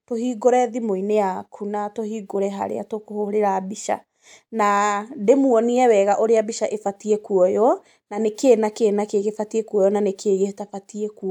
tũhingũre thimũ-inĩ yaku na tũhingũre harĩa tũkũhũrĩra mbica na ndĩmuonie wega ũrĩa mbica ĩbatiĩ kuoywo na nĩ kĩĩ na kĩĩ na kĩĩ kĩbatiĩ kuoywo na nĩkĩĩ gĩtabatiĩ